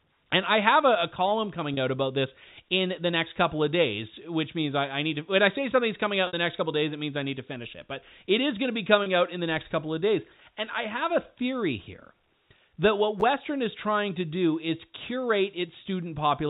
And I have a, a, column coming out about this in the next couple of days, which means I, I, need to. When I say something's coming out the next couple of days, it means I need to finish it. But it is going to be coming out in the next couple of days. And I have a theory here that what Western is trying to do is curate its student population.